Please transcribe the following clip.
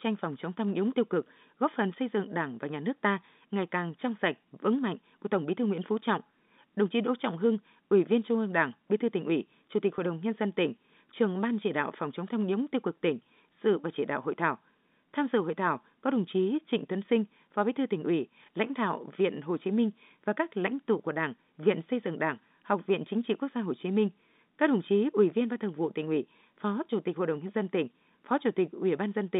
tranh phòng chống tham nhũng tiêu cực, góp phần xây dựng Đảng và nhà nước ta ngày càng trong sạch, vững mạnh của Tổng Bí thư Nguyễn Phú Trọng. Đồng chí Đỗ Trọng Hưng, Ủy viên Trung ương Đảng, Bí thư tỉnh ủy, Chủ tịch Hội đồng nhân dân tỉnh, Trưởng ban chỉ đạo phòng chống tham nhũng tiêu cực tỉnh dự và chỉ đạo hội thảo. Tham dự hội thảo có đồng chí Trịnh Tuấn Sinh, Phó Bí thư tỉnh ủy, lãnh đạo Viện Hồ Chí Minh và các lãnh tụ của Đảng, Viện Xây dựng Đảng, Học viện Chính trị Quốc gia Hồ Chí Minh – các đồng chí Ủy viên Ban Thường vụ tỉnh ủy, Phó Chủ tịch Hội đồng nhân dân tỉnh, Phó Chủ tịch Ủy ban dân tỉnh,